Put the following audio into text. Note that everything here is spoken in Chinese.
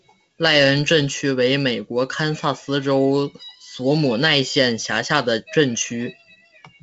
赖恩镇区为美国堪萨斯州索姆奈县辖下的镇区。